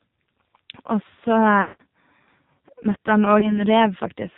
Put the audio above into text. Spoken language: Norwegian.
Og så møtte han òg rev, faktisk,